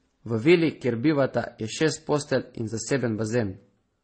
V vili, kjer bivata, je šest postelj in zaseben bazen.